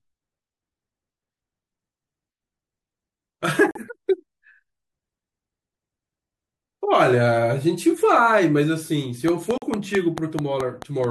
Olha, a gente vai, mas assim, se eu for contigo pro Tomorrow-